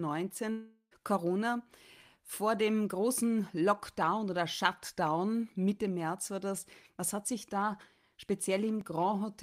Covid-19, Corona. Vor dem großen Lockdown oder Shutdown Mitte März war das. Was hat sich da speziell im Grand